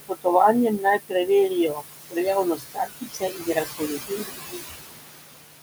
potovanjem naj preverijo veljavnost kartice in razpoložljiv limit.